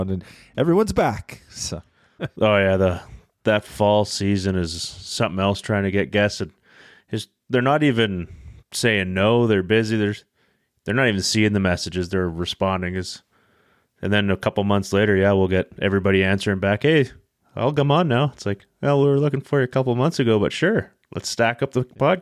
and everyone's back. So, oh yeah, the that fall season is something else. Trying to get guests, and just they're not even saying no. They're busy. They're they're not even seeing the messages. They're responding. Is and then a couple months later, yeah, we'll get everybody answering back, hey, I'll oh, come on now. It's like, well, we were looking for you a couple months ago, but sure, let's stack up the yeah.